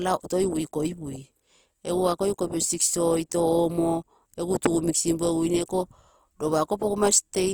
color toi uikoi pai akui kopiro sicko oito omo egu tua mixing eteguine ropa ako pogoa stain